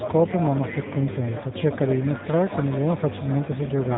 scopo ma non si accontenta, cerca di dimostrare come l'uomo è facilmente soggiogabile.